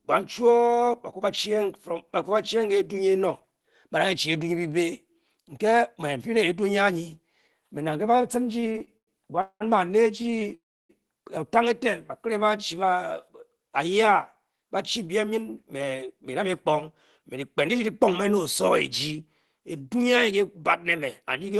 bwan chwo. baku ba'chein ke' edu nyi enong ba'dange-chi edu' nyi byibi nké me nfuine edu' nyi anyi nang ke ba-cin ji bwan. baneji o'tang ètén ba'kyire ba'chi a'yaá ba-chi byiem nyn me kyi dā mé kpung mé dyikpen ndyi ji dyi kware osowo eji edu' nyi anyi ké e'bāt ne-me-nyi ke